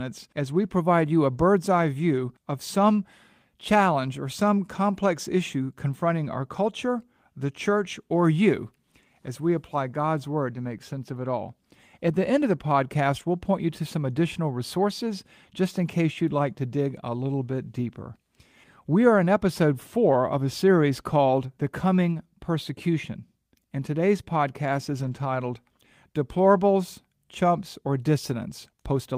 minutes as we provide you a bird's eye view of some challenge or some complex issue confronting our culture, the church, or you as we apply God's Word to make sense of it all. At the end of the podcast, we'll point you to some additional resources just in case you'd like to dig a little bit deeper. We are in episode four of a series called The Coming Persecution, and today's podcast is entitled Deplorables, chumps, or dissonance post